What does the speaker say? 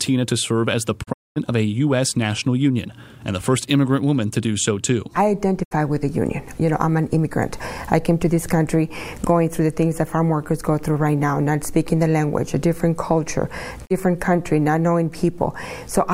Latina to serve as the president of a U.S. national union, and the first immigrant woman to do so too. I identify with the union. You know, I'm an immigrant. I came to this country going through the things that farm workers go through right now, not speaking the language, a different culture, different country, not knowing people. So